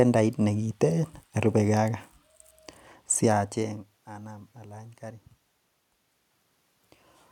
sendait nekiten nerubekee ak kaa, sia acheng Anam alany karit